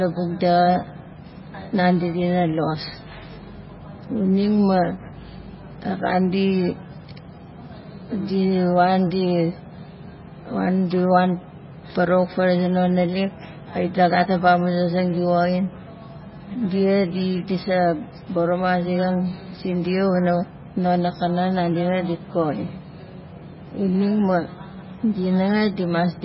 daxa nandi dina los xuning ma, a ran di- di wan- di wan- di wan faraxuk vaaraxai zonon naalik kawi na gat amu vamuzasing di woxin dia di lis a boromazigang sindia wana non akanan nandi nanga dit poxin xuning ma, dia nanga dimas